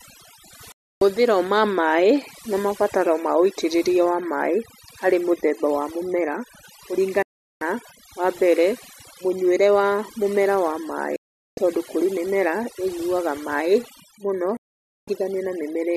Mahũthĩro ma maĩ na mabataro ma wĩitĩrĩria wa maĩ harĩ mũthemba wa mũmera kũringanaga na, wambere; mũnyuĩre wa mũmera wa maĩ, tondũ kũrĩ mĩmera ĩnyuwaga maĩ mũno ĩkĩringithanio na mĩmera